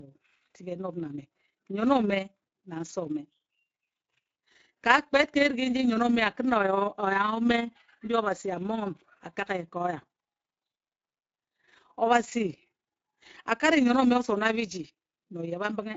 tik e nob na mme nnyen ome na nse ome. Ka kpet ka erik nji nnyen ome a kǝn oya ome mbi Obhasi a monhe m a kak ye ka oya Obhasi a kare nnyen ome osong biji na oyebha mbǝnghe